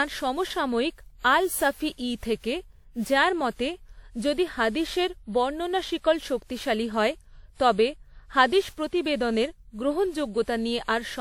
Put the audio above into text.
সমসাময়িক al Shafi'i থেকে, যাঁর মতে, যদি হাদীসের বর্ণনা শিকল শক্তিশালী হয়, তবে হাদীস প্রতিবেদনের গ্ৰহণযোগ্যতা নিয়ে আর